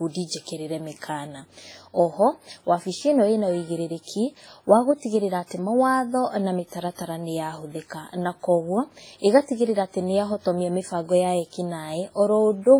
ikundi njĩkĩrĩre mĩkana, oho wabici ĩno ĩna wĩigarĩrĩki wa gũtigĩrĩra atĩ mawatho na mĩtaratara nĩ yahũthĩka, na koguo, ĩgatigĩrĩra atĩ nĩ yahotomia mĩbango ya ekinaĩ, oroũndũ